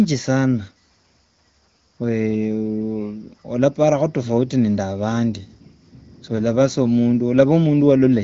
sana olaparakho tofauti nende abandi, solana sa mundu, olava mundu walola